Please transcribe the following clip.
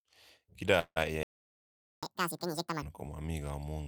Kiayai kasit kenyishek taman komomii kamung'et